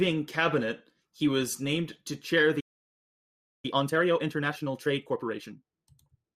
cabinet, he was named to chair the Ontario International Trade Corporation.